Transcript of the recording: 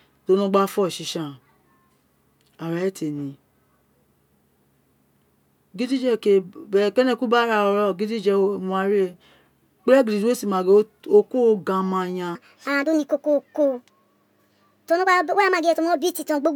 winọro̟n gba fọ ṣiṣan ara éè té ni gibije kéè kenekun bi ara ro rẹn gidije uwo ma ríì kpe di uwo si ma gege wé o kuoro ara ro ni ti wo nọ gba wéè wa ma gin irẹyé ti o bi titọn gbogbo